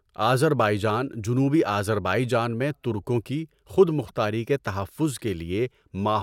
آذربایجان جنوبی آذربائیجان میں ترکوں کی خود مختاری کے تحفظ کے لیے